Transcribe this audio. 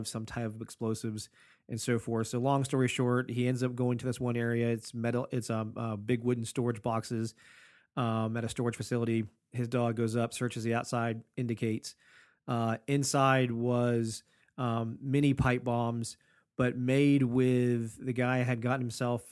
some type of explosives and so forth. So long story short, he ends up going to this one area. It's metal. It's um uh, big wooden storage boxes um, at a storage facility. His dog goes up, searches the outside, indicates uh, inside was um, mini pipe bombs but made with the guy had gotten himself